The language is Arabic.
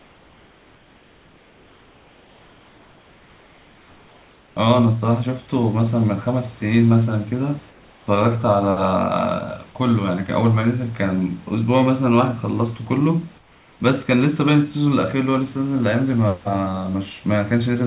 اه انا الصراحه شفته مثلا من خمس سنين مثلا كده اتفرجت على كله يعني كان اول ما نزل كان اسبوع مثلا واحد خلصته كله بس كان لسه باين السيزون الاخير اللي هو لسه نازل الايام دي ما مش ما كانش نزل